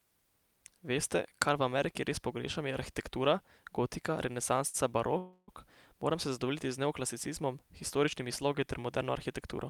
Veste, kar v Ameriki res pogrešam, je arhitektura, gotika, renesansa, barok, moram se zadovoljiti z neoklasicizmom, historičnimi slogi ter moderno arhitekturo.